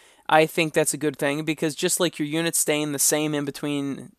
I think that's a good thing because just like your units staying the same in between